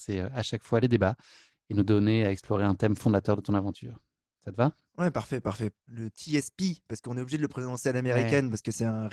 à chaque fois les débats et nous donner à explorer un thème fondateur de ton aventure. Ça te va Ouais, parfait, parfait. Le TSP, parce qu'on est obligé de le présenter à l'américaine, parce que c'est un